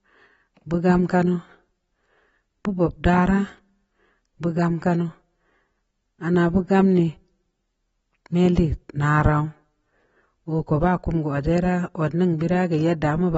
bugam kannu ba guup dara bu kam kannu anna bugam nə mii le na ramin gu ku ba kunku dəra wal nən burague yadda bu